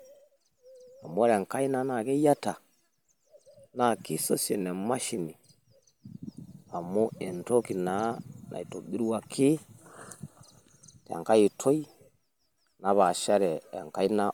amu ore enkaina naa keyiata naa kisosion emashini amu entoki naa naitobiruaki tenkae oitoi napaashare enkaina